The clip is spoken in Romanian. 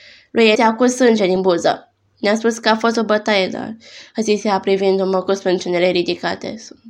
Lui i-a acus sânge din buză. Ne-a spus că a fost o bătaie, dar a zis ea privind-mă cu spâncenele ridicate. Sunt...